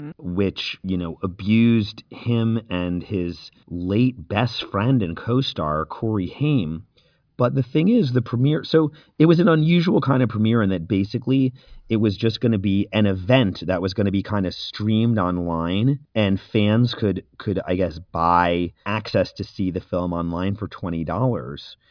which, you know, abused him and his late best friend and co star, Corey Haim. But the thing is, the premiere, so it was an unusual kind of premiere in that basically it was just going to be an event that was going to be kind of streamed online and fans could could i guess buy access to see the film online for $20